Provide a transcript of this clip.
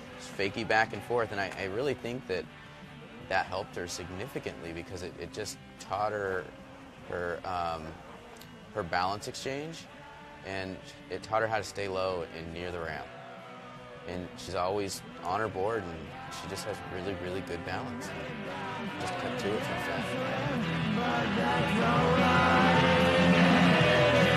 just fakie back and forth. And I, I really think that that helped her significantly because it, it just taught her her um, her balance exchange and it taught her how to stay low and near the ramp and she's always on her board, and she just has really, really good balance. just kept to it since then.